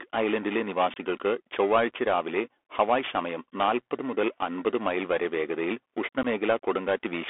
ഐലൻഡിലെ നിവാസികൾക്ക് ചൊവ്വാഴ്ച രാവിലെ ഹവായ് സമയം നാല്പത് മുതൽ അമ്പത് മൈൽ വരെ വേഗതയിൽ ഉഷ്ണമേഖലാ കൊടുങ്കാറ്റ്